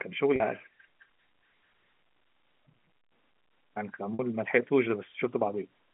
كان شغل عالي يعني كان معمول ما لحقتوش ده بس شفت بعدين